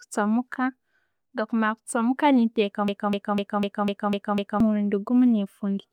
kuchamuka. Gakumara kuchamuka, nentekamu 0murundi gumu nenfundikira,